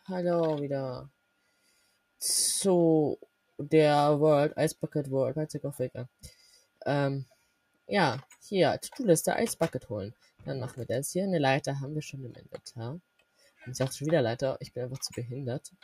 Hallo wieder. Zu der World, Ice Bucket World, bei Circle Ähm. Ja, hier, To-Do-Liste, Eisbucket holen. Dann machen wir das hier. Eine Leiter haben wir schon im Inventar. Und ich sag schon wieder Leiter, ich bin einfach zu behindert,